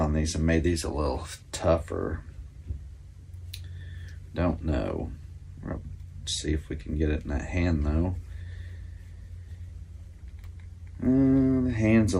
on these and made these a little tougher. Don't know. We'll see if we can get it in that hand though. Uh, the hand's a